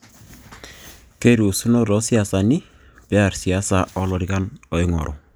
Keiruusino toosiasani peyie eer siasa oolorikan oing'oru